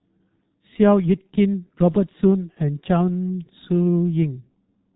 Seow Yit Kin Robert Soon and Chong Siew Ying